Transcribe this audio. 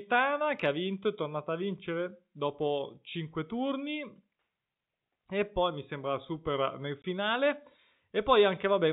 Salernitana che ha vinto, è tornata a vincere dopo 5 turni e poi mi sembra super nel finale. E poi anche, vabbè,